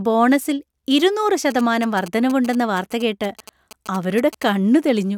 ബോണസിൽ ഇരുന്നൂറ് ശതമാനം വർദ്ധനവ് ഉണ്ടെന്ന വാർത്ത കേട്ട് അവരുടെ കണ്ണു തെളിഞ്ഞു.